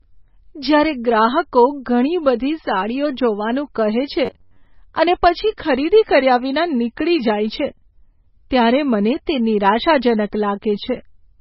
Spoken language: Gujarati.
જ્યારે ગ્રાહકો ઘણી બધી સાડીઓ જોવાનું કહે છે અને પછી ખરીદી કર્યા વિના નીકળી જાય છે, ત્યારે મને તે નિરાશાજનક લાગે છે.